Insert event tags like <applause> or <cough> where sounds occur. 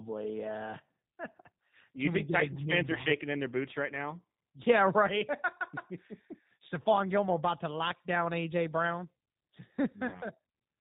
Probably, yeah. Uh... <laughs> you think Titans fans are shaking in their boots right now? Yeah, right. <laughs> <laughs> Stephon Gilmore about to lock down AJ Brown.